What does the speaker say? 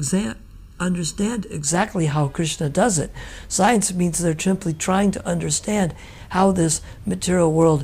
to understand exactly how Krishna does it. Science means they're simply trying to understand how this material world